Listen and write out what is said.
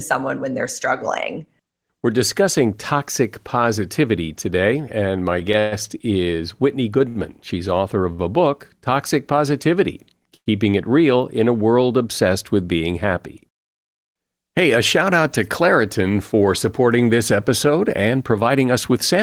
someone when they're struggling we're discussing toxic positivity today, and my guest is Whitney Goodman. She's author of a book, Toxic Positivity Keeping It Real in a World Obsessed with Being Happy. Hey, a shout out to Claritin for supporting this episode and providing us with